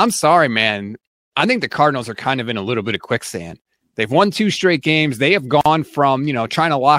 sorry, man. I think the Cardinals are kind of in a little bit of quicksand. They've won two straight games. They have gone from, you know, trying to lock